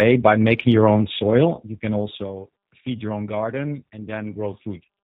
way, by making your own soil, you can also feed your own garden and then grow food.